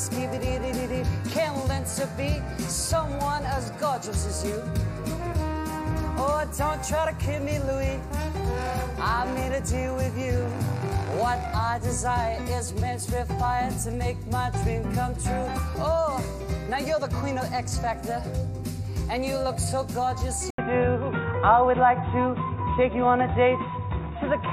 can dee dee dee, can be someone as gorgeous as you? Oh, don't try to kid me, Louie. I made a deal with you. What I desire is menstrual fire to make my dream come true. Oh, now you're the queen of X Factor, and you look so gorgeous, you do. I would like to take you on a date to the